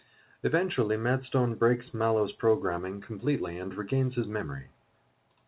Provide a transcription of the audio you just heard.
Eventually Maddstone breaks Mallo's programming completely and regains his memory.